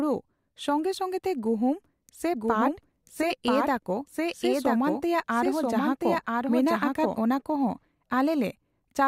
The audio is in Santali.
ᱦᱳᱲᱳ ᱥᱚᱸᱜᱮᱼᱥᱚᱸᱜᱮ ᱛᱮ ᱜᱩᱦᱩᱢ, ᱥᱮ ᱯᱟᱴ ᱥᱮ ᱮᱸᱫ ᱟᱺᱠ, ᱥᱮ ᱮᱢᱟᱱ ᱛᱮᱭᱟᱜ ᱟᱨᱦᱚᱸ ᱡᱟᱦᱟᱸ ᱠᱚ ᱢᱮᱱᱟᱜ ᱟᱠᱟᱫ ᱚᱱᱟ ᱠᱚᱦᱚᱸ ᱟᱞᱮ ᱞᱮ ᱪᱟᱥᱮ